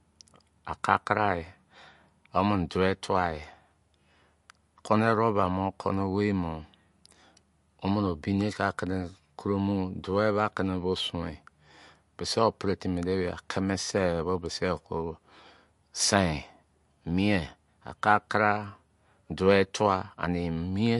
Aka kara yi. Womini durvei tua yi kone erewou boru-mo, kone oweii mo. Womini obine ki akini koro mo. Duwei ba akini bo soin. Bisi yo pere timi de bia, kimise bo bisi yo ko sin, mien. Aka kara. Duwei tua. Ani ye mien